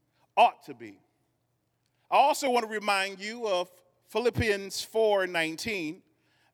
ought to be. I also want to remind you of Philippians 4 and 19,